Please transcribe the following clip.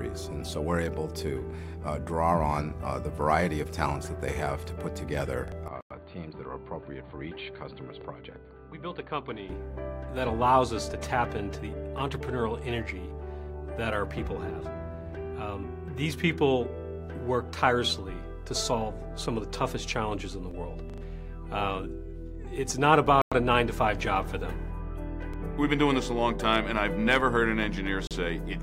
and so we're able to uh, draw on uh, the variety of talents that they have to put together uh, teams that are appropriate for each customer's project. We built a company that allows us to tap into the entrepreneurial energy that our people have. Um, these people work tirelessly to solve some of the toughest challenges in the world. Uh, it's not about a nine to five job for them. We've been doing this a long time, and I've never heard an engineer say it